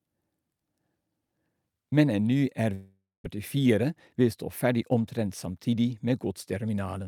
Men en ny RV 44 vil stå ferdig omtrent samtidig med godsterminalen.